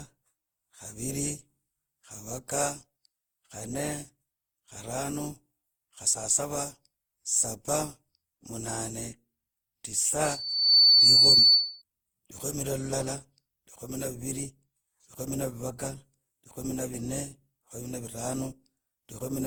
khabiri khabakha khane kharhano khasasaba khasaba munane tisa rikhomi. Rikhomi na lilala, rikhomi na bibiri rikhomi na bibakharikhomi na bine rikhomi na